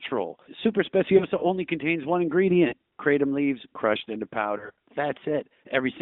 natural. Super Speciosa only contains one ingredient kratom leaves crushed into powder. That's it. Every